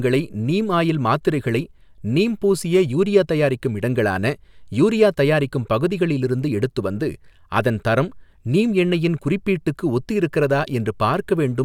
neem oil மாத்திரிக்களை நீம் பூசிய யூரியாதயாரிக்கும் இடங்களான யூரியா தயாரிக்கும் பகுதிகளில் இருந்து எடுத்து வந்து அதன் தரம் நீம் எண்ணையின் குறிப்பீட்டுக்கு ஒத்து இருக்கிறதா என்று பார்க்க வேண்டும்